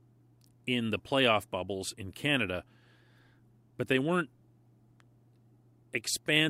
in the playoff bubbles in Canada, but they weren't expanded